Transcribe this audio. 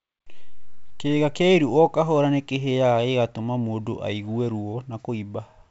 Kĩga kĩa iru o kahora nĩkĩhĩaga gĩgatũma mũndũ aigue ruo na kũimba.